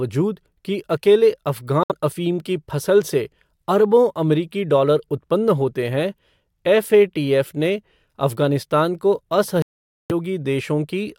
बावजूद कि अकेले अफ़गान अफ़ीम की फसल से अरबों अमरीकी डालर उत्पन्न होते हैं, एफ़एटीएफ़. ने अफ़गानिस्तान को असहयोगी देशों की